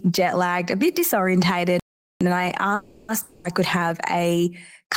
jet lagged, a bit disorientated. And I asked I could have a